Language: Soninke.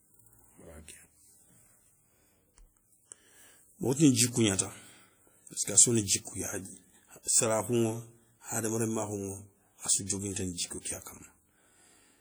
wala ké yani, bon wo tini djikou gna ta pask assouni djikou ké ya, hadj sarakhou ŋa, hadama rémakhou ŋa assou dioguinténa djikou kéya kama.